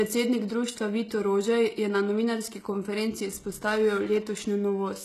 Predsednik društva Vito Rožej je na novinarski konferenci izpostavil letošnjo novost.